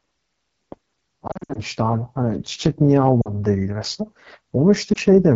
aynen işte abi hani çiçek niye almadın dediydi mesela. Onu işte şey